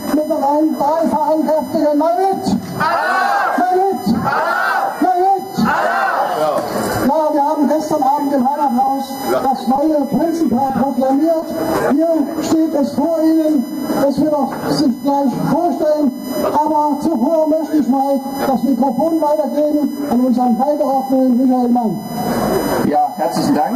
mit einem dreifachen kräftigen Merit. Merit. Merit. Ja, wir haben gestern Abend im Heimathaus das neue Prinzenpaar proklamiert. Hier steht es vor Ihnen, das wird auch sich gleich vorstellen aber zuvor möchte ich mal das Mikrofon weitergeben an unseren beigeordneten Michael Mann. Ja, herzlichen Dank.